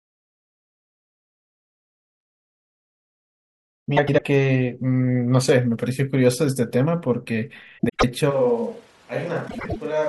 Mira que, mm, no sé, me pareció curioso este tema porque de hecho hay una película